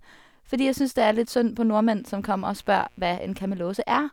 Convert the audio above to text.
Fordi jeg syns det er litt synd på nordmenn som kommer og spør hva en Kamelose er.